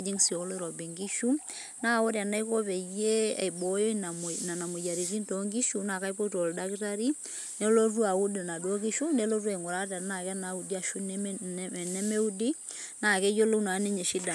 ejing' sii oloirobi nkishu. Naa ore enaiko peyie aibooyo nena moyiaritin toonkishu naa kaipotu oldakatari nelotu aud inaduo kishu nelotu aing'uraa tenaa kenaudu ashu inemeudi naa keyiolou naa ninye shida